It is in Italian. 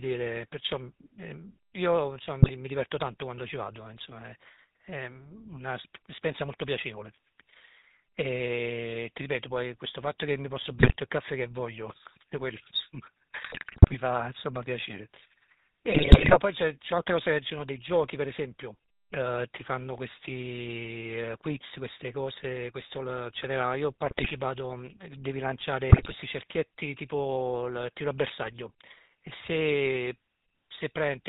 vedere, perciò, ehm, io, insomma, mi, mi diverto tanto quando ci vado, eh, insomma, eh. È un'esperienza molto piacevole. E ti ripeto, poi questo fatto che mi posso bere tutto il caffè che voglio, quello, insomma, mi fa insomma piacere. E, no, poi c'è c'è altre cose che ci sono dei giochi, per esempio, eh, ti fanno questi eh, quiz, queste cose, questo, l- eccetera. Io ho partecipato, mh, devi lanciare questi cerchietti tipo il tiro a bersaglio e se, se praticamente